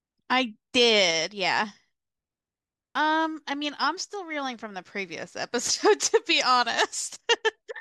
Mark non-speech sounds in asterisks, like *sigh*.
I did. Yeah. Um, I mean, I'm still reeling from the previous episode, *laughs* to be honest. *laughs*